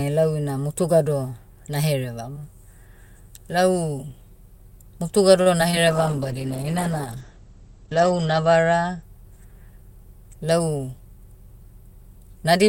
lau ina motu gado, naherevamu. Lau, motu gado naherevam badina inana, lau navara, lau,